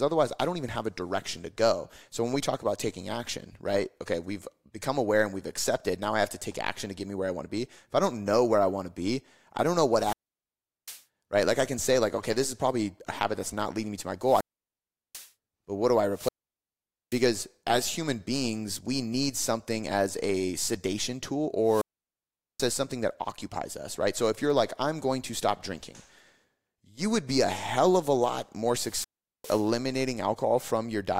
otherwise I don't even have a direction to go. So when we talk about taking action, right? Okay, we've become aware and we've accepted. Now I have to take action to get me where I want to be. If I don't know where I want to be, I don't know what right? Like I can say like, okay, this is probably a habit that's not leading me to my goal. but what do I Because as human beings, we need something as a sedation tool something that occupies us, right? So if you're like, I'm going to stop drinking, you would be a hell of a lot more eliminating alcohol from your